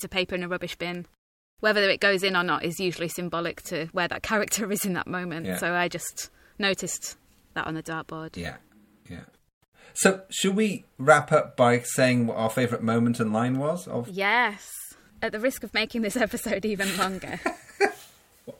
of paper in a rubbish bin. Whether it goes in or not is usually symbolic to where that character is in that moment. Yeah. So I just noticed that on the dartboard. Yeah, yeah. So should we wrap up by saying what our favourite moment and line was? Of yes, at the risk of making this episode even longer.